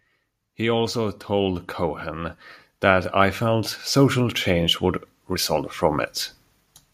He also told Cohen that, I felt social change would result from it.